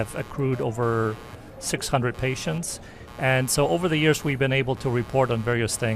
accrued over 600 patients. And so over the years, we've been able to report on various things